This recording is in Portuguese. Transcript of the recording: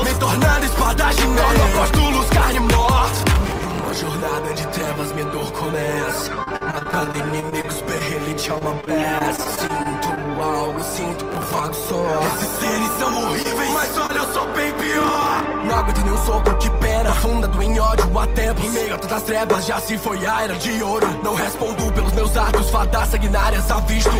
Me tornando espadachim Torno apóstolos, carne morta uma jornada de trevas, minha dor começa Matando inimigos, berrelite é uma peça Sinto algo, sinto, eu vago só Esses seres são horríveis, mas olha, eu sou bem pior Não aguento nenhum soco, que pena Afundado em ódio há tempos Em meio a tantas trevas, já se foi a era de ouro Não respondo pelos meus atos, fadas sanguinárias Avisto